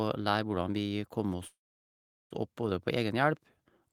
lære hvordan vi kom oss opp både på egen hjelp